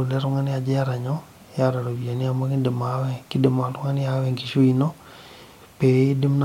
ele tung'ani ajo iyata iropiyiani amu keidim aawa enkishui ino neidim